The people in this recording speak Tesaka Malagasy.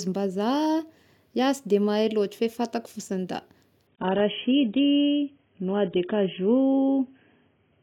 voanzombazaha iaho sy de mahay loatry fe fantako fotsigny da arasidy, noix de cajoux,